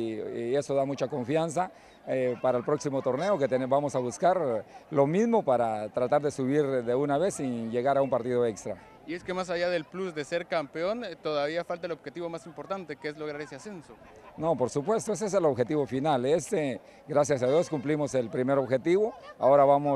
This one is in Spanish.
y, eso da mucha confianza para el próximo torneo que tenemos, vamos a buscar lo mismo para tratar de subir de una vez sin llegar a un partido extra. Y es que más allá del plus de ser campeón, eh, todavía falta el objetivo más importante, que es lograr ese ascenso. No, por supuesto, ese es el objetivo final. Este, gracias a Dios, cumplimos el primer objetivo. Ahora vamos